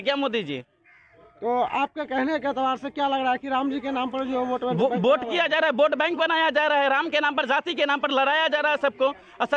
क्या मोदी जी तो आपके कहने के अतबार से क्या लग रहा है कि राम जी के नाम पर जो वोट वोट किया जा रहा है वोट बैंक बनाया जा रहा है राम के नाम पर जाति के नाम पर लड़ाया जा रहा है सबको और